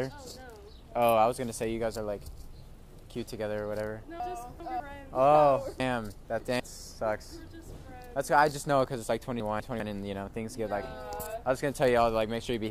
Oh, no. oh I was gonna say you guys are like cute together or whatever. No, we're oh. just friends. Oh, no. damn, that sucks. We're just friends. That's I just know because it's like 2021 and you know things get yeah. like. I was gonna tell you all to like make sure you